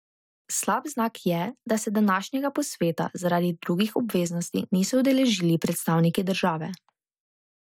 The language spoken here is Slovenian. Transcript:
Slab znak je, da se današnjega posveta zaradi drugih obveznosti niso udeležili predstavniki države.